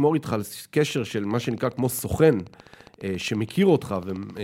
איתך על קשר של מה שנקרא כמו סוכן, אה, שמכיר אותך